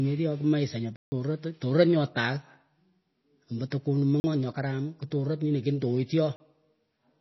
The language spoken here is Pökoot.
ngunyinetech kih maisha nyopah torot torot nyo tagh umbu tah kunuh mangot nyoh karam kih torot nyinih kindoyton